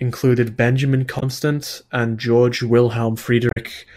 included Benjamin Constant and Georg Wilhelm Friedrich